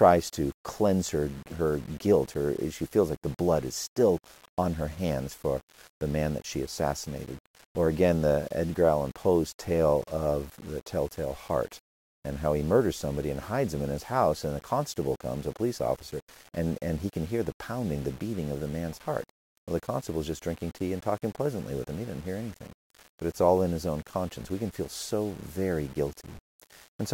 tries to cleanse her her guilt. Her she feels like the blood is still on her hands for the man that she assassinated. Or again, the Edgar Allan Poe's tale of the Telltale Heart and how he murders somebody and hides him in his house, and a constable comes, a police officer, and, and he can hear the pounding, the beating of the man's heart. Well, the constable's just drinking tea and talking pleasantly with him. He didn't hear anything. But it's all in his own conscience. We can feel so very guilty. And so,